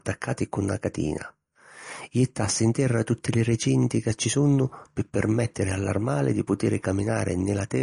attaccati cu na catina. Jittassi 'n terra tutti li ricinti ca ci sunnu pi permèttiri a l’armali di putiri caminari ni la